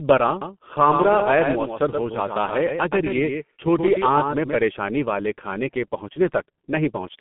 برآں، خامرہ غیر مؤثر ہو جاتا ہے اگر یہ چھوٹی آنت میں پریشانی والے کھانے کے پہنچنے تک نہیں پہنچتا